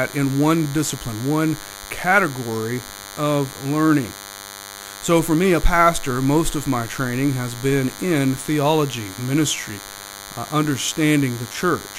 in one discipline, one category of learning. So, for me, a pastor, most of my training has been in theology, ministry, uh, understanding the church.